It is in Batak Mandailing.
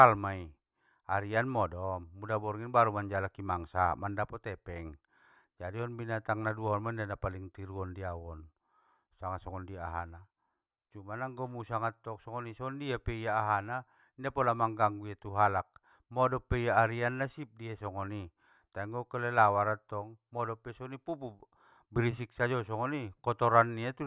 mai, arian modom pala borngin baru manjalaki mangsa mandapot epeng jadi on binatang naduaon manangana di tiruon diauon sanga songondia ahana. Cuman anggo musang antong songoni songondia pe ia ahana, inda pola mangganggu ia tu halak, modom peia arian nasip deia songoni, tai anggo kelelawar attong, modom pe songoni pupu brisik sajo songoni kotoran nia